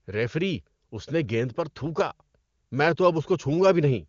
Referee, اس نے گیند پر تھوکا۔ میں تو اب اس کو چھوؤں گا بھی نہیں۔